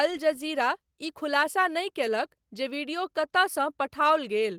अल Jazeera ई खुलासा नहि कयलक जे वीडियो कतयसँ पठाओल गेल।